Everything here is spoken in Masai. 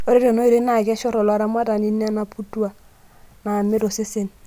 Ore tena oitoi, naa keshorr olaramatani nena putua naame tosesen.